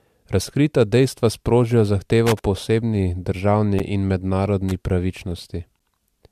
Razkrita dejstva sprožijo zahtevo po osebni, državni in mednarodni pravičnosti.